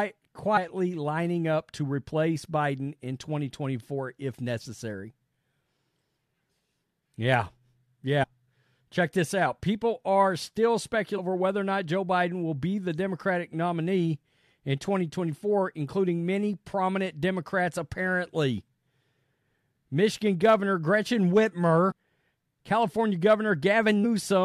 quietly lining up to replace Biden in 2024 if necessary. Yeah. Yeah. Check this out. People are still speculating over whether or not Joe Biden will be the Democratic nominee in 2024, including many prominent Democrats, apparently. Michigan Governor Gretchen Whitmer, California Governor Gavin Newsom,